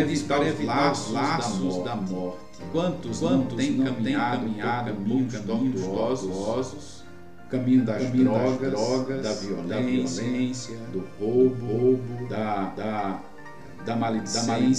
diz para evitar os laços da morte. Quantos não têm caminhado por caminhos tortuosos? Caminho das drogas, da violência, do roubo, da, da